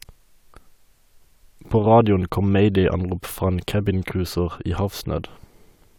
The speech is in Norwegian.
På radioen kom mayday-anrop fra en cabincruiser i havsnød.